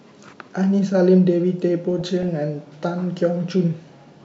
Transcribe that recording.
Aini Salim David Tay Poey Cher and Tan Keong Choon